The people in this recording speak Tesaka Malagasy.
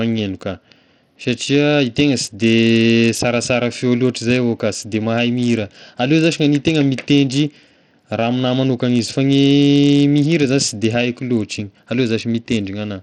magneno ka satria e tegna sy de sarasara feo loatra zay avao ka, sy de mahay mihira, aleo zashy ny hanitegna mitendry raha amigna manokany izy fa ny mihira zashy sy de haiko loatry igny, aleo zashy mitendry ny anahy.